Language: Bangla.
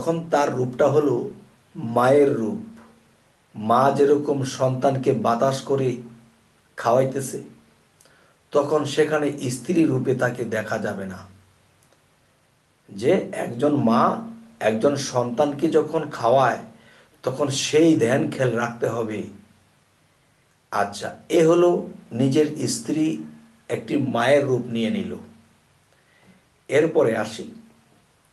তখন তার রূপটা হলো মায়ের রূপ মা যেরকম সন্তানকে বাতাস করে খাওয়াইতেছে তখন সেখানে স্ত্রী রূপে তাকে দেখা যাবে না যে একজন মা একজন সন্তানকে যখন খাওয়ায় তখন সেই ধ্যান খেল রাখতে হবে আচ্ছা এ হলো নিজের স্ত্রী একটি মায়ের রূপ নিয়ে নিল এরপরে আসি